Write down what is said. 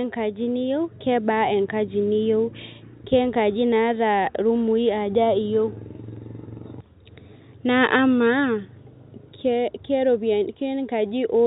enkaji niyieu kebaa enkaji niyieu kengaji naata rumui aja iyieu naa amaa kengaji